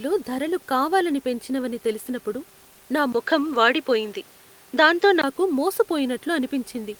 ధరలు కావాలని పెంచినవని తెలిసినప్పుడు నా ముఖం వాడిపోయింది, దాంతో నాకు మోసపోయినట్లు అనిపించింది.